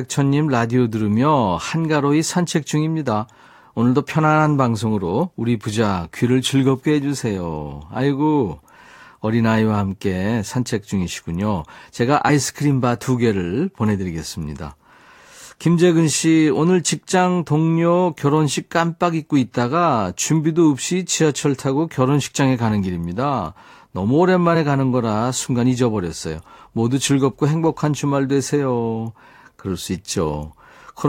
백천님 라디오 들으며 한가로이 산책 중입니다. 오늘도 편안한 방송으로 우리 부자 귀를 즐겁게 해주세요. 아이고, 어린아이와 함께 산책 중이시군요. 제가 아이스크림 바 두 개를 보내드리겠습니다. 김재근 씨, 오늘 직장 동료 결혼식 깜빡 잊고 있다가 준비도 없이 지하철 타고 결혼식장에 가는 길입니다. 너무 오랜만에 가는 거라 순간 잊어버렸어요. 모두 즐겁고 행복한 주말 되세요. 그럴 수 있죠.